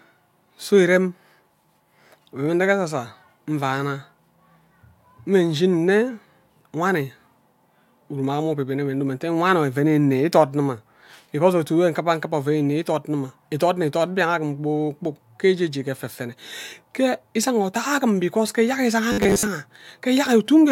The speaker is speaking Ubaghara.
so ire aven nwo irege ese se nvana nve nshin nne wani uruma ugbibi ndo ma ate wani oven ene idot nima because oto nwo nkiba nkiba oven ene idot nimai ithod nne ithod mbian agim kpor kpok ke eje je mma ghe efefene ke isanga odok agim because ghe eyak isanga nghee nsangha ghe eyak otu nne